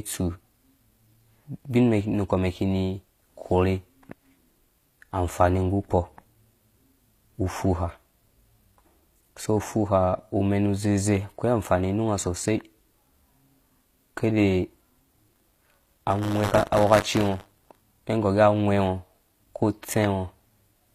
itsu ubin mɛn nukpɔmɛn ki ni korhe amfani nggu kpɔ nggu ufuha, ufuha umanu zezei akwai anfani nunga sosei kae wekacinga mi gɔr agwhẽ ngɔ ko utsɛ̃ ngɔ